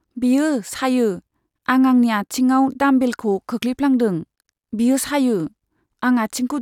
बेयो सायो। आं आंनि आथिंआव डाम्बेलखौ खोलैफ्लांदों, बेयो सायो। आं आथिंखौ